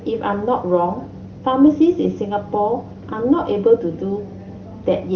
if I'm not wrong pharmacists in Singapore are not able to do that